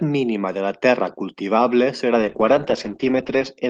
mínima de la terra cultivable serà de quaranta centímetres